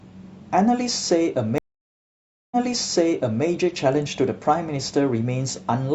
analysts say a major challenge to the Prime Minister remains